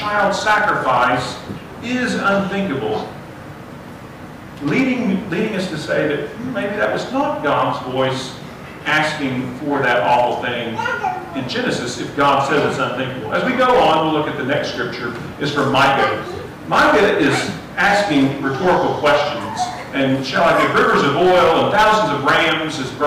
child sacrifice is unthinkable, leading, leading us to say that maybe that was not God's voice asking for that awful thing in Genesis if God says it's unthinkable. As we go on, we'll look at the next scripture. is from Micah. Micah is asking rhetorical questions. And shall I give rivers of oil and thousands of rams as burnt